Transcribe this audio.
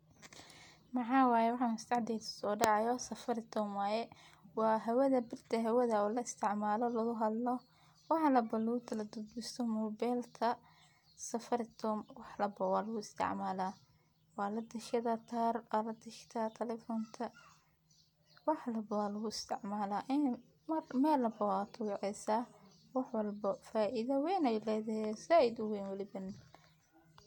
Maxaway waxa uuna isticmaali doonaa oo dhaqaysto safaricom waa hawada birta hawada ula isticmaalo la kuhadlo, wax walba luuta la dudisi mobeelta, safaricom wax walba waal u isticmaalaa, waa la dhashay taar aad u dhashay taa taleefanta, wax walba loo isticmalaa in mar meelo walba aya wacaysan yahay wax walbo faa'iido wayn ay leedahay zaidu weyn u libeen.